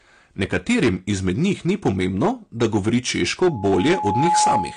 Nekaterim izmed njih ni pomembno, da govori češko bolje od njih samih.